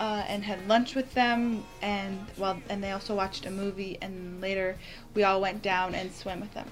uh, and had lunch with them, and well, and they also watched a movie. And later, we all went down and swam with them.